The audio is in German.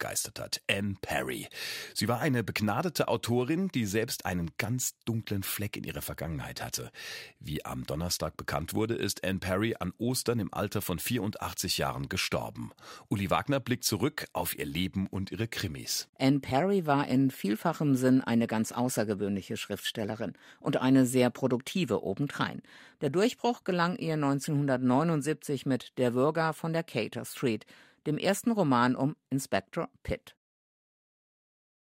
begeistert hat. Anne Perry. Sie war eine begnadete Autorin, die selbst einen ganz dunklen Fleck in ihrer Vergangenheit hatte. Wie am Donnerstag bekannt wurde, ist Anne Perry an Ostern im Alter von 84 Jahren gestorben. Uli Wagner blickt zurück auf ihr Leben und ihre Krimis. Anne Perry war in vielfachem Sinn eine ganz außergewöhnliche Schriftstellerin und eine sehr produktive obendrein. Der Durchbruch gelang ihr 1979 mit Der Bürger von der Cater Street, dem ersten Roman um Inspector Pitt. Die Thomas und Charlotte Pitt